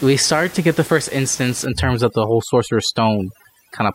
we start to get the first instance in terms of the whole Sorcerer's Stone kind of